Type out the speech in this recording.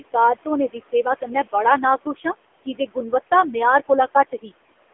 कार धोने दी सेवा कन्नै बड़ा नाखुश आं की जे गुणवत्ता मेआर कोला घट्ट ही।